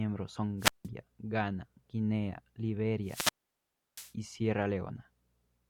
miembros son Gambia, Ghana, Guinea, Liberia, y Sierra Leona.